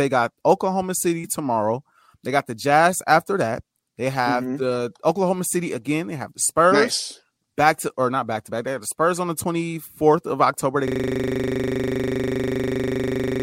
They got Oklahoma City tomorrow. They got the Jazz after that. They have mm-hmm. the Oklahoma City again. They have the Spurs. Nice back to or not back to back. They have the Spurs on the 24th of October. They